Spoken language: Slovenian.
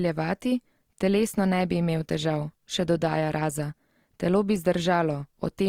nadaljevati, telesno ne bi imel težav, še dodaja Raza: "Telo bi zdržalo, o